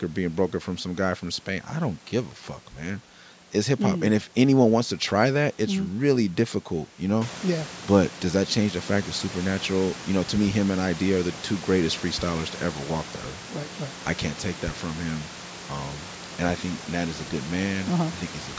being broken from some guy from Spain? I don't give a fuck, man. It's hip hop. Mm-hmm. And if anyone wants to try that, it's mm-hmm. really difficult, you know? Yeah. But does that change the fact that Supernatural, you know, to me, him and ID are the two greatest freestylers to ever walk the earth. Right, right. right. I can't take that from him. Um, and I think Nat is a good man. Uh-huh. I think he's a